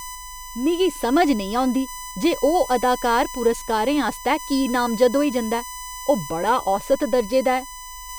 मिगी समझ नेईं औंदी जे ओह् अदाकार पुरस्कारें आस्तै की नामजद होई जंदा ऐ। ओह् बड़ा औसत दर्जे दा ऐ।